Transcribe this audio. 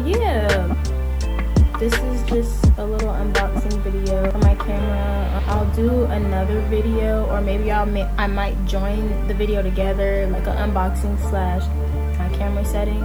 yeah this is just a little unboxing video for my camera i'll do another video or maybe i'll i might join the video together like an unboxing slash my camera settings